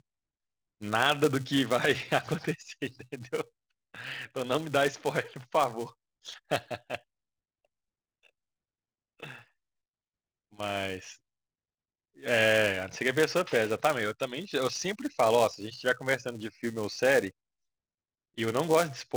nada do que vai acontecer, entendeu? Então não me dá spoiler, por favor. Mas é, não sei que a pessoa pesa, exatamente. Eu também, eu sempre falo, ó, se a gente estiver conversando de filme ou série, e eu não gosto de